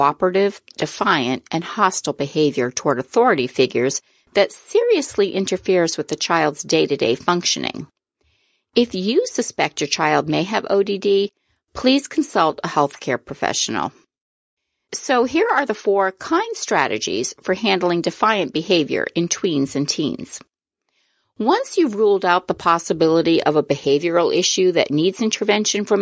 uncooperative, defiant, and hostile behavior toward authority figures that seriously interferes with the child's day to day functioning. If you suspect your child may have ODD, please consult a healthcare professional. So, here are the four kind strategies for handling defiant behavior in tweens and teens. Once you've ruled out the possibility of a behavioral issue that needs intervention from